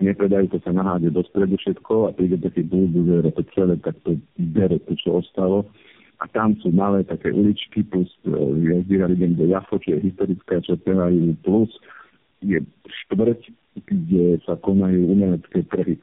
nepredajú, to sa naháže do stredu všetko a príde taký buldozer a to celé takto bere to, čo ostalo. A tam sú malé také uličky, plus ja vždy rád idem do Jafo, čo je historická časť Tel Avivu, plus je štvrť, kde sa konajú umelecké trhy